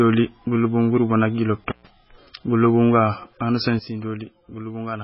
gulobum gurubo nak jiloob to; gulobum ga, anusaan sundoli, gulobum ga